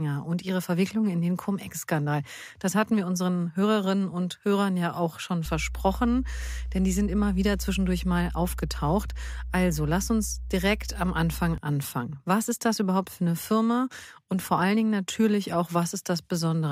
und ihre Verwicklung in den Cum-Ex-Skandal. Das hatten wir unseren Hörerinnen und Hörern ja auch schon versprochen, denn die sind immer wieder zwischendurch mal aufgetaucht. Also, lass uns direkt am Anfang anfangen. Was ist das überhaupt für eine Firma und vor allen Dingen natürlich auch, was ist das Besondere